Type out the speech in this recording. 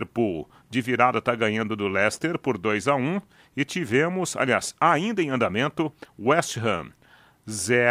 Liverpool de virada está ganhando do Leicester por 2 a 1 e tivemos, aliás, ainda em andamento, West Ham 0